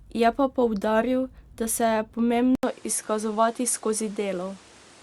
Je pa poudaril, da se je pomembno izkazovati skozi delo.